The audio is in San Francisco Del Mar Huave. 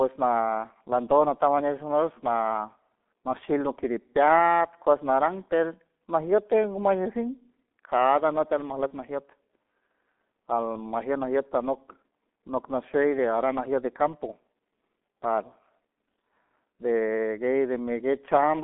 na lando nata nush na nashiel ukedipeat kuesh naran per majiet guma fin cada nüt almajleck najiet almajiet najiet anok nok nashuey de aran najiet de campo par de guey de mi gue chamba